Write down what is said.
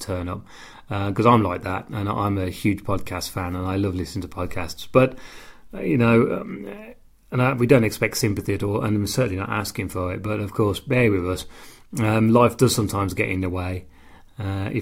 turn up because uh, I'm like that, and I'm a huge podcast fan, and I love listening to podcasts. But uh, you know, um, and I, we don't expect sympathy at all, and I'm certainly not asking for it. But of course, bear with us. Um, life does sometimes get in the way. Uh, if